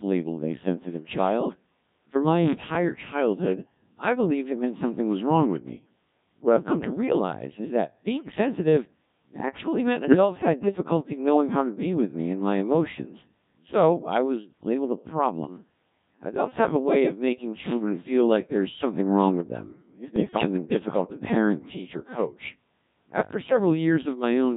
labeled a sensitive child. For my entire childhood, I believed it meant something was wrong with me. What I've come to realize is that being sensitive actually meant adults had difficulty knowing how to be with me and my emotions, so I was labeled a problem. Adults have a way of making children feel like there's something wrong with them, if they find them difficult to parent, teach, or coach. After several years of my own